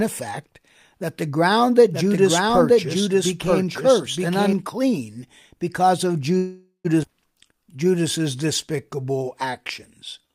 effect, that the ground that Judas purchased became cursed and unclean because of Judas Judas's despicable actions.